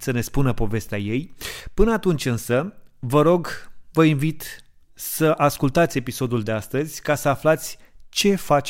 să ne spună povestea ei. Până atunci însă, vă rog, vă invit să ascultați episodul de astăzi ca să aflați ce face